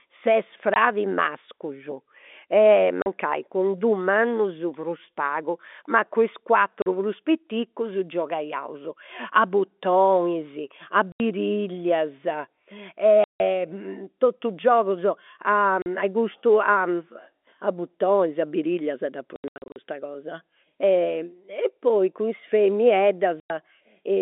Ses fradis mascus e, mancai cun dus mannus prus pagu, ma cun is cuatru prus piticus giogaiaus. A butonis, a birillias, totus giogus, a i custu a buttonis a birillias dd'apu nau custa cosa. E poi cun is femieddas